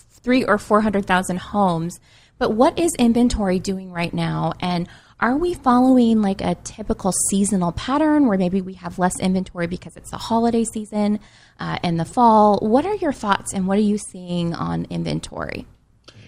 three or four hundred thousand homes. But what is inventory doing right now? And are we following like a typical seasonal pattern where maybe we have less inventory because it's the holiday season uh, the fall? What are your thoughts and what are you seeing on inventory?